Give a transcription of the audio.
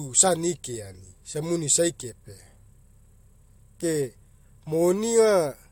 isa ani'i keani isa muni'isai kepea ke moni aga